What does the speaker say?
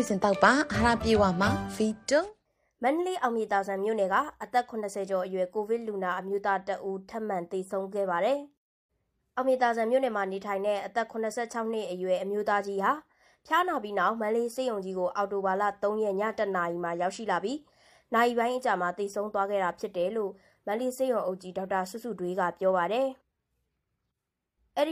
့စဉ်တောက်ပါအာဟာရပြည့်ဝမှာဗီတိုမန္တလေးအောင်မြေတာဆန်မြို့နယ်ကအသက်80ကျော်အရွယ်ကိုဗစ်လူနာအမျိုးသားတအူထပ်မံသေဆုံးခဲ့ပါတယ်အောင်မြေတာဆန်မြို့နယ်မှာနေထိုင်တဲ့အသက်86နှစ်အရွယ်အမျိုးသားကြီးဟာဖျားနာပြီးနောက်မန္တလေးစေယုံကြီးကိုအော်တိုဘာလ3ရက်ည7:00နာရီမှာရောက်ရှိလာပြီးနိုင်ပိုင်းအကြာမှာတိတ်ဆုံးသွားခဲ့တာဖြစ်တယ်လို့မန္တလေးစေယုံအုပ်ကြီးဒေါက်တာစုစုတွေးကပြောပါတယ်။အဲ့ဒ